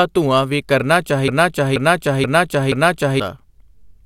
ਧੂੰਆਂ ਵੀ ਕਰਨਾ ਚਾਹੀਦਾ ਆਉਂਦਾ।